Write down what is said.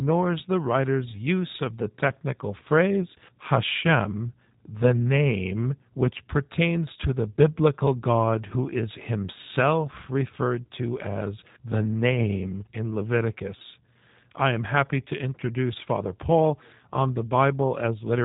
ignores the writer's use of the technical phrase Hashem the name which pertains to the biblical God who is himself referred to as the name in Leviticus. I am happy to introduce Father Paul on the Bible as